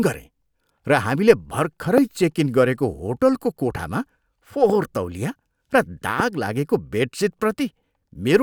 गरेँ र हामीले भर्खरै चेक इन गरेको होटलको कोठामा फोहोर तौलिया र दाग लागेको बेडसिटप्रति मेरो